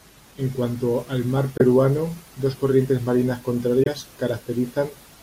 En cuanto al mar peruano, dos corrientes marinas contrarias caracterizan